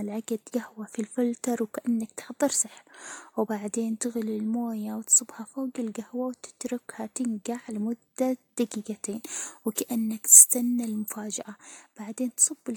ملعجة جهوة في الفلتر وكأنك تحضر سحر، وبعدين تغلي الموية وتصبها فوج الجهوة وتتركها تنجع لمدة دجيجتين، وكأنك تستنى المفاجأة، بعدين تصب